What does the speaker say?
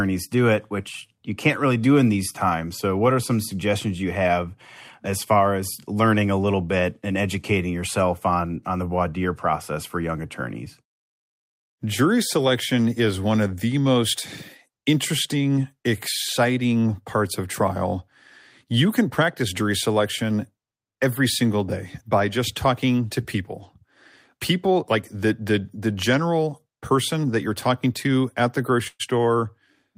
attorneys do it, which you can't really do in these times. So, what are some suggestions you have as far as learning a little bit and educating yourself on on the voir dire process for young attorneys? Jury selection is one of the most interesting, exciting parts of trial. You can practice jury selection every single day by just talking to people. People like the the the general person that you're talking to at the grocery store